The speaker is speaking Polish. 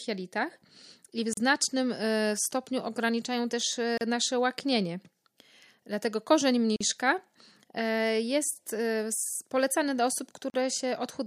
jelitach i w znacznym e, stopniu ograniczają też nasze łaknienie. Dlatego korzeń mniszka jest polecany dla osób, które się